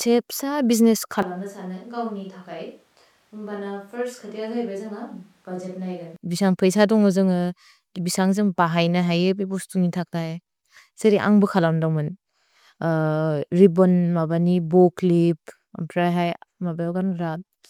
त्से प्स बिज्नेस् खलम् न त्स न गौ नि थकै। म्बन फिर्स्त् खतिअ जै बै जन्ग् अ बजेत् न इगन्। भिसन्ग् पैस दुन्गो जन्ग् बिसन्ग् जन्ग् पहैन है एपे बुस्तु नि थकै। त्सेरि अन्ग्ब खलम् दमोन्। रिब्बोन्, मबनि बोव् च्लिप्, अम्त्र है, मबेव्गन् रुब्स्,